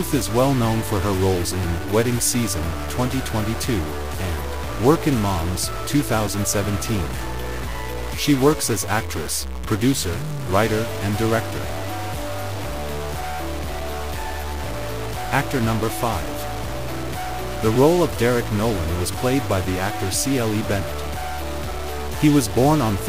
is well known for her roles in Wedding Season 2022 and Workin' Moms 2017. She works as actress, producer, writer, and director. Actor number 5. The role of Derek Nolan was played by the actor C.L.E. Bennett. He was born on